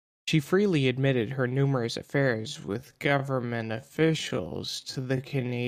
She freely admitted her numerous affairs with government officials to the